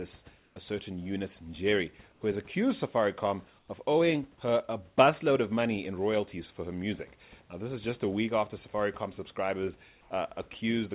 a certain Eunice Njeri, who has accused Safaricom of owing her a busload of money in royalties for her music. Now, this is just a week after Safaricom subscribers uh, accused the